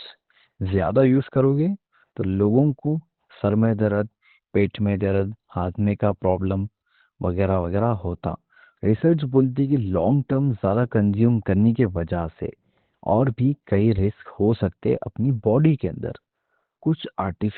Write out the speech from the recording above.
زیادہ یوز کرو گے تو لوگوں کو سر میں درد، پیٹ میں درد، ہاضمے کا پرابلم وغیرہ وغیرہ ہوتا۔ ریسرچ بولتی کہ لانگ ٹرم زیادہ کنزیوم کرنے کے وجہ سے اور بھی کائیں رسک ہو سکتے اپنی باڈی کے اندر۔ کچھ آرٹیفیشل